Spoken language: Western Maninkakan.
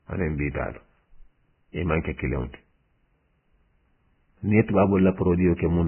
aniŋ bii taalu, i maŋ ke kiliŋo ti. Niŋ i ye tubaaboolu la porodio ke muŋ